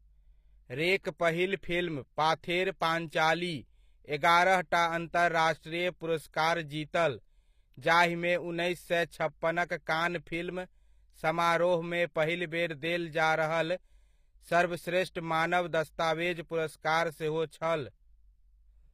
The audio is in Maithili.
रे'क पहिल फिल्म 'पाथेर पाञ्चाली' एगारहटा अन्तराष्ट्रीय पुरस्कार जीतल, जाहिमे उन्नैस सए छप्पन'क कान फिल्म समारोहमे पहिल बेर देल जा रहल सर्वश्रेष्ठ मानव दस्तावेज पुरस्कार सेहो छल।